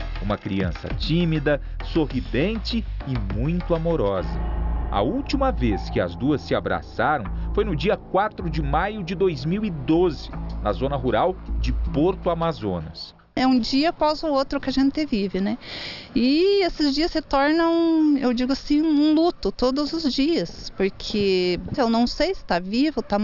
Uma criança tímida, sorridente e muito amorosa. A última vez que as duas se abraçaram foi no dia 4 de maio de 2012, na zona rural de Porto Amazonas é um dia após o outro que a gente vive, né? E esses dias se tornam, eu digo assim, um luto todos os dias, porque então, eu não sei se está vivo, está